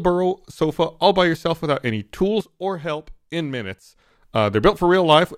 Burrow sofa all by yourself without any tools or help in minutes. Uh, they're built for real life,